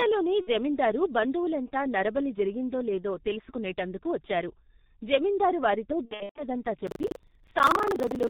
ఇంతలోనే జమీందారు బంధువులంతా నరబలి జరిగిందో లేదో తెలుసుకునేటందుకు వచ్చారు. జమీందారు వారితో జరిగినదంతా చెప్పి, సామానుగదిలోకి